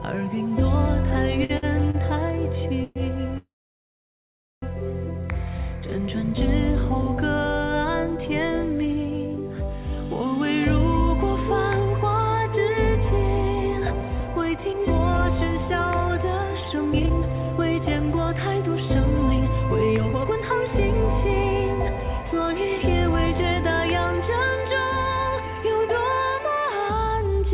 而云朵太远太轻。小的声音，未见过太多生灵，未有过滚烫心情，所以也未觉大洋正。